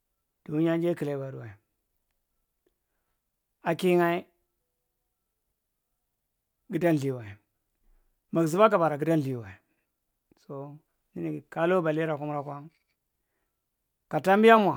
dunya njay kuleba aduwae aki’ngae gudan ithiwae mug zuba kabura gudan ithiwae ju ninigi kalu balera kumorokwa kataambia mwa